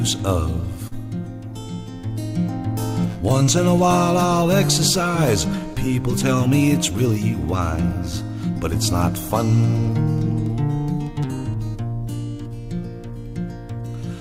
of. Once in a while I'll exercise, people tell me it's really wise, but it's not fun.